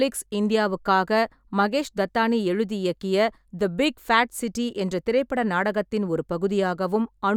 இந்தியாவுக்காக மகேஷ் தத்தானி எழுதி இயக்கிய தி பிக் ஃபேட் சிட்டி என்ற திரைப்பட நாடகத்தின் ஒரு பகுதியாகவும்